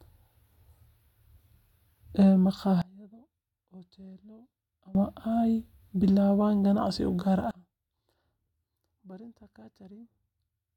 maqaayado, hoteello, ama ay bilaabaan ganacsi u gaar ah. Baridda catering